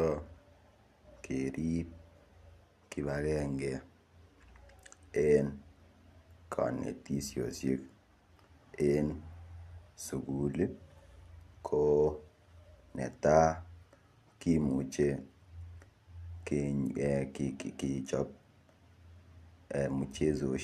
kerib kipagenge en konetisoshek en sugul ko netai: kimuche kechop muchesoshek